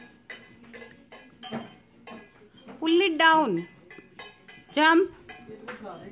pull it down jump